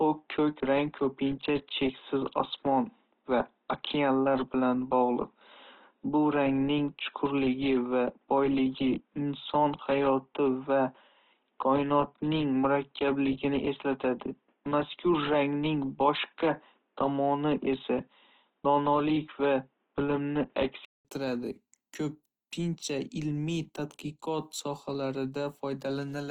To'q ko'k rang ko'pincha cheksiz osmon va okeanlar bilan bog'liq. Bu rangning chuqurligi va boyligi inson hayoti va koinotning murakkabligini eslatadi. Mazkur rangning boshqa tomoni esa donolik va bilimni aks ettiradi. Ko'pincha ilmiy tadqiqot sohalarida foydalaniladi.